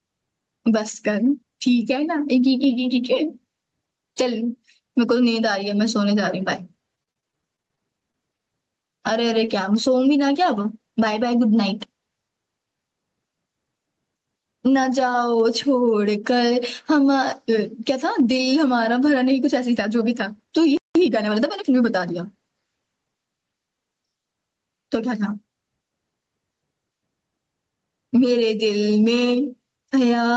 बस कर ठीक है ना एक एक एक एक एक- एक। चल मेरे को नींद आ रही है मैं सोने जा रही हूँ बाय अरे अरे क्या हम सोऊंगी ना क्या अब बाय बाय गुड नाइट ना जाओ छोड़ कर हम अ, क्या था दिल हमारा भरा नहीं कुछ ऐसे ही था जो भी था तो यही गाने वाला था मैंने फिर भी बता दिया तो क्या था मेरे दिल में ख्याल